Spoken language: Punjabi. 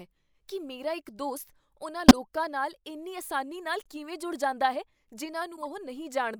ਕੀ ਮੇਰਾ ਇੱਕ ਦੋਸਤ ਉਨ੍ਹਾਂ ਲੋਕਾਂ ਨਾਲ ਇੰਨੀ ਆਸਾਨੀ ਨਾਲ ਕਿਵੇਂ ਜੁੜ ਜਾਂਦਾ ਹੈ ਜਿੰਨਾਂ ਨੂੰ ਉਹ ਨਹੀਂ ਜਾਣਦਾ।